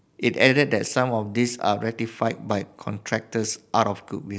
it added that some of these are rectified by contractors out of goodwill